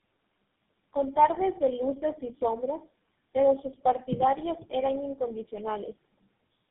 Con tardes de luces y sombras, pero sus partidarios eran incondicionales.